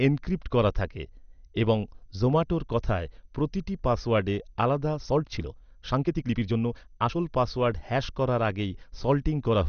encrypt করা থাকে, এবং জোম্যাটোর কথায়, প্রতিটি পাসওয়ার্ডে আলাদা "সল্ট" ছিল, সাঙ্কেতিক লিপির জন্য, আসল পাসওয়ার্ড হ্যাশ করার আগে সল্টিং করা